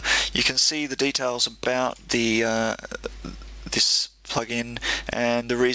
You can see the details about the uh, this plugin and the